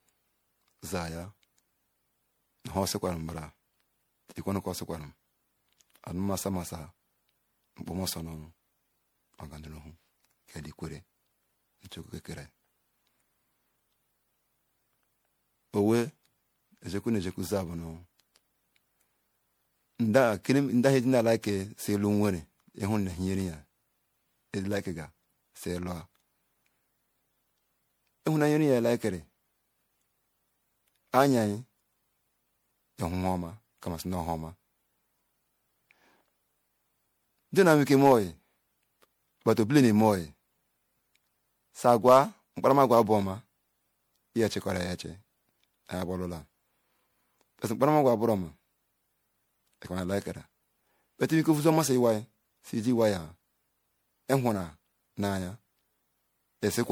zaya nu ohan osi kwarum mbra iquanu ka osi quarum am mmasa ma sa mkpoma oso nu nu oga nu ruhun nu eli ikwerre chukika/ceral owe aze kwu nu aze kwu owe ndaham likiri nu enhen yenriyen so iloh ihunal yeriyin like kiri aya yo han no huma teama si nu bu hunma jinal wariken me oye bet obila nu oye saqua nki parama aqua bu oma iye chikori chi iya kanu aweyen bulula bet so kparama quar broma ikanu awiyen like kiri bet iweriken yosol massi iwai si ji iwai yen ihun ihunran nuiyan isikwa